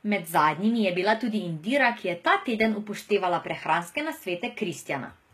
Med zadnjimi je bila tudi Indira, ki je ta teden upoštevala prehranske nasvete Kristjana.